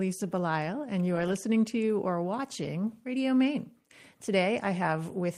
Lisa Belisle, and you are listening to or watching Radio Maine. Today, I have with